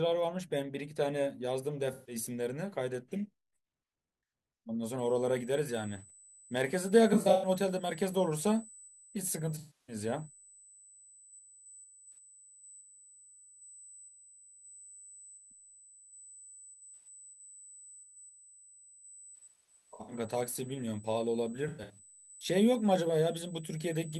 varmış. Ben bir iki tane yazdım deftere isimlerini kaydettim. Ondan sonra oralara gideriz yani. Merkeze de yakın zaten otelde merkezde olursa hiç sıkıntı ya. Kanka taksi bilmiyorum pahalı olabilir de. Şey yok mu acaba ya bizim bu Türkiye'deki gibi